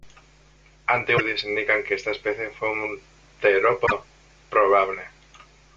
Antiguos estudios indican que esta especie fue un terópodo probable.